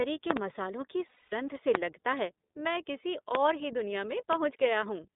करी के मसालों की सुगंध से लगता है मैं किसी और ही दुनिया में पहुँच गया हूँ।